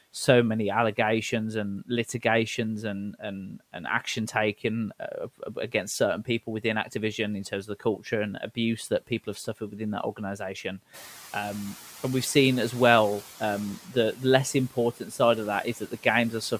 so many allegations and litigations and and, and action taken uh, against certain people within Activision in terms of the culture and abuse that people have suffered within that organization. Um, and we've seen as well um, the less important side of that is that the games are